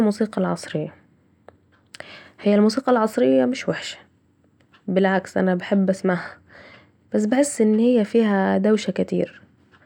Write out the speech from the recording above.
الموسيقى العصريه ،هي الموسيقي العصرية مش و حشه ، و بالعكس بحب اسمعها...بس بحس أنها فيها دوشه كتير،